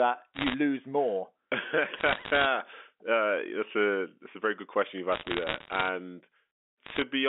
that, you lose more. uh, that's a that's a very good question you've asked me there. And to be